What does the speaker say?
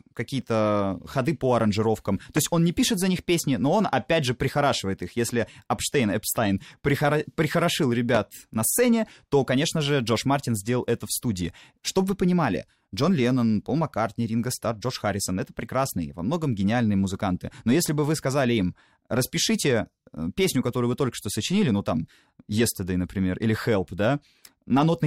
какие-то ходы по аранжировкам. То есть он не пишет за них песни, но он опять же прихорашивает их. Если Апштейн, Эпстайн прихора- прихорошил ребят на сцене, то, конечно же, Джош Мартин сделал это в студии. Чтобы вы понимали, Джон Леннон, Пол Маккартни, Ринго Стар, Джош Харрисон — это прекрасные, во многом гениальные музыканты. Но если бы вы сказали им, распишите э, песню, которую вы только что сочинили, ну там Yesterday, например, или Help, да, на нотной